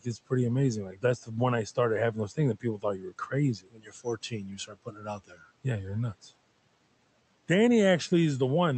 it's pretty amazing. Like that's the one I started having those things, and people thought you were crazy. When you're 14, you start putting it out there. Yeah, you're nuts. Danny actually is the one